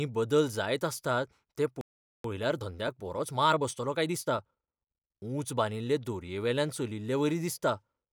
बदल जायत आसतात ते पळयल्यार धंद्याक बरोच मार बसतलो काय दिसता. ऊंच बांदिल्ले दोरयेवेल्यान चलिल्लेवरी दिसता.